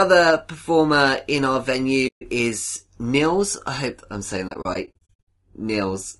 other performer in our venue is Nils. I hope I'm saying that right. Nils.